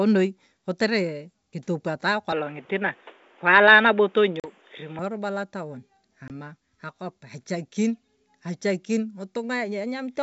noi kotere kitopwata akolongit na kiwa nabo tonyou kirimo robo lotaon ama okop echakin ng'itunga e enyamit